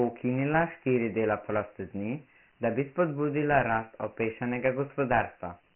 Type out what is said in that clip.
ukinila štiri dela proste dni, da bi spodbudila rast opešanega gospodarstva.